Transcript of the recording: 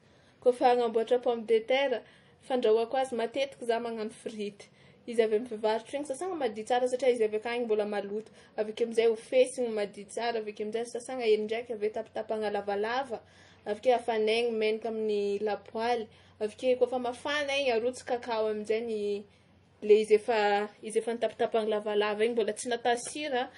Kaofa hagnamboatra pomme de terre, fandrahoako azy matetika za magnano frity, izy avy am'mpivarotra igny sasagna madio tsara satria izy avy akagny mbôla maloto, avy akeo am'zay hofesigna madio tsara avy akeo amin-jay sasagna hely ndraiky avy eo tapatapahana lavalava avy ake afanaina menaka amin'ny lapoaly avy ake kaofa mafana igny arotsaka akao amin-jainy le izy efa izy efa notapatapaha lavalava igny mbôla tsy nata sira a,